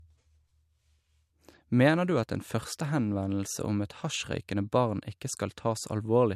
- Mener du at en førstehenvendelse om et hasjrøykende barn ikke skal tas alvorlig?